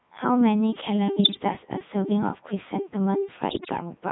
How Many Calories Does A Serving of Chrysanthemum Fried Garoupa